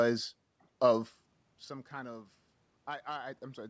of some kind of I, I I'm sorry